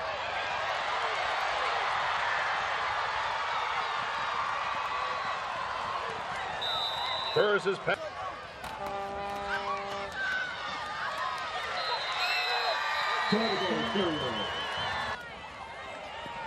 Burris is pass. Imperial.